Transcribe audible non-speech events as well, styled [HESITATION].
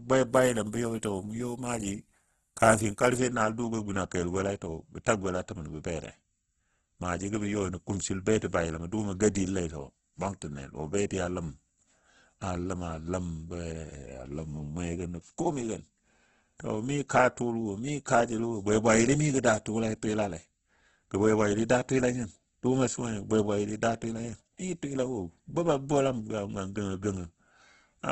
bayiləm bə yɔi to bə yɔ maaji kafin karfe naal dʊugɔ gun a kl gɔlai to bə ta gla təbən bə bele, maajigɔ bə yɔi nən kumsil betɔ bayiləm dʊʊmɔ ga dille so, bwangtənle lɔ beti a ləm a ləm nən mwegən nən komai gən to mika tʊl wo mi ka jəl wo be bwayili mi gə daa tʊ twilale gɔ be bwayili daa twila nyin? dʊʊmɔ suwa nyo be bwayili daa twila nyin mi twilawo boba bolam [HESITATION] a